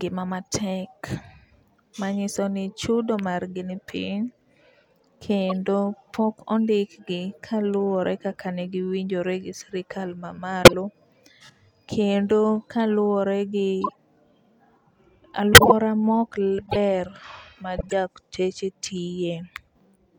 ngima matek manyiso ni chudo mar gi ni piny kendo pok ondik gi kaluwore kaka ne giwinjore gi sirikal mamalo, kendo kaluwore gi aluora mok le ber ma dakteche tiye.